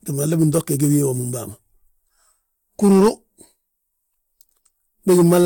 gimanda binto gegi wii womim bàa ma. Gúruru, bégi mahla